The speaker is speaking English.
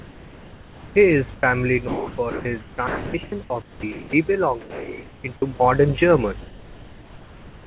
He is primarily known for his translation of the "Nibelungenlied" into modern German.